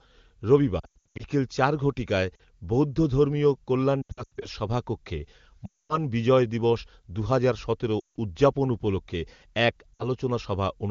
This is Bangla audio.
রবিবার, বিকেল চার ঘটিকায় বৌদ্ধ ধর্মীয় কল্যাণ ট্রাস্টের সভাকক্ষে বিজয় দিবস দুহাজার সতেরো উদযাপন উপলক্ষে এক আলোচনা সভা